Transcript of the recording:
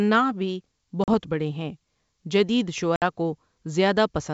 صنّاع بھی بہت بڑے ہیں جدید شعرا کو زیادہ پسند